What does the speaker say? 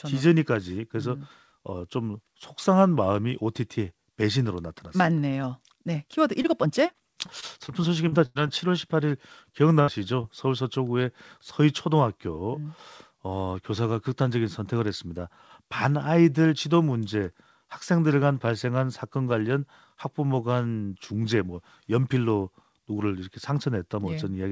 디즈니까지. 그래서 음. 어, 좀 속상한 마음이 OTT 배신으로 나타났어요. 맞네요. 네. 키워드 일곱 번째. 슬픈 소식입니다. 지난 7월 18일 기억나시죠? 서울 서초구의 서희 초등학교 음. 어, 교사가 극단적인 선택을 했습니다. 반 아이들 지도 문제 학생들 간 발생한 사건 관련 학부모 간 중재 뭐 연필로 누구를 이렇게 상처냈다 뭐 네. 어쩐 예. 이야기가